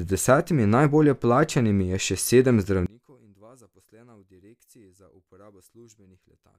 desetimi najbolje plačanimi je še sedem zdravnikov in dva zaposlena v direkciji za uporabo službenih letal.